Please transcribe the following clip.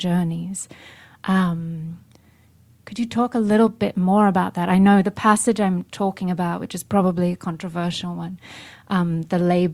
journeys. Um, could you talk a little bit more about that? I know the passage I'm talking about, which is probably a controversial one, um, the